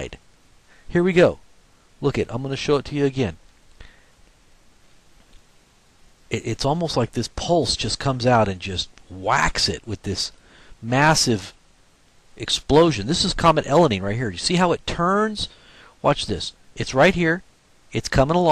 Here we go. Look it. I'm going to show it to you again. It, it's almost like this pulse just comes out and just whacks it with this massive explosion. This is comet Elenin right here. You see how it turns? Watch this. It's right here. It's coming